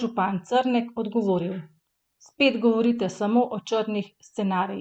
podžupan Crnek odgovoril: "Spet govorite samo o črnih scenarijih.